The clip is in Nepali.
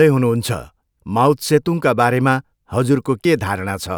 हुनुहुन्छ, माओत्सेतुङका बारेमा हजुरको के धारणा छ?